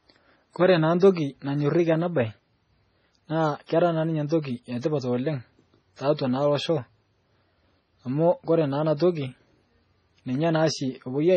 kore naa ntoki nanyorieki ana bai naa kera naa ninye ntoki etipat oleng taatua naa loshoo amu kore naa anaa toki ninye naashi epuoi